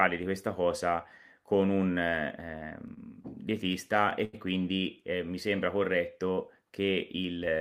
parli di questa cosa con un eh, dietista e quindi eh, mi sembra corretto che il,